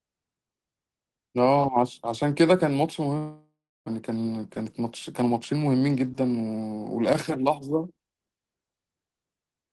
اه عش... عشان كده كان ماتش مهم يعني كان كانت ماتش كانوا ماتشين مهمين جدا و... والاخر لحظة